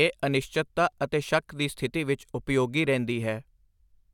ਇਹ ਅਨਿਸ਼ਚਤਤਾ ਅਤੇ ਸ਼ੱਕ ਦੀ ਸਥਿਤੀ ਵਿੱਚ ਉਪਯੋਗੀ ਰਹਿੰਦੀ ਹੈ।